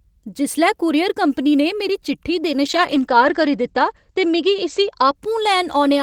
जिसलै courier company ने मेरी चिट्ठी देने शा इन्कार करी दित्ता ते मिगी इस्सी आपूं लैन औने